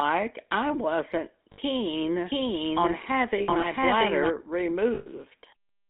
like I wasn't keen on having my bladder removed.